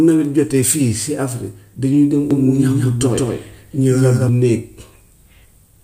nawet jotee fii si afrique dañuy dem ut ñax bu tooy ñu ràbb néeg,